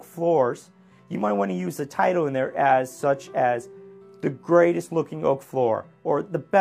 floors, you might want to use the title in there as such as the greatest looking oak floor or the best